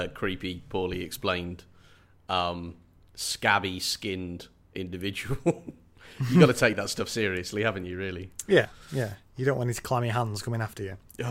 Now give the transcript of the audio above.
creepy, poorly explained, um, scabby skinned individual. you have got to take that stuff seriously, haven't you? Really? Yeah, yeah. You don't want these clammy hands coming after you.